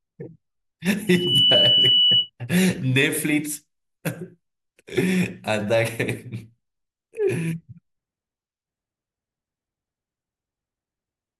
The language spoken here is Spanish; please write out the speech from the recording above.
Netflix, anda. que-